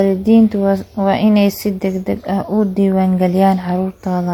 Waalidiintu waa inay si degdeg ah u diwaan galiyaan carruurtooda.